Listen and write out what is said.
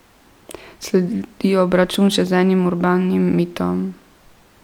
Sledi obračun še z enim urbanim mitom.